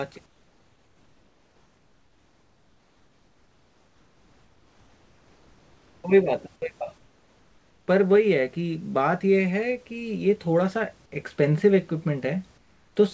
बातचीत कोई बात नहीं पर वही है कि बात यह है कि ये थोड़ा सा एक्सपेंसिव इक्विपमेंट है तो